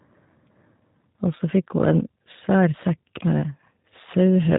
Og så fikk hun en svær sekk med sauhau.